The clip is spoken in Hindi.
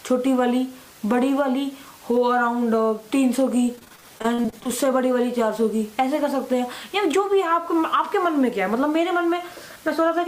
छोटी वाली बड़ी वाली हो अराउंड तीन सौ की एंड उससे बड़ी वाली चार सौ की ऐसे कर सकते हैं या जो भी आपके आपके मन में क्या है मतलब मेरे मन में मैं सोच रहा था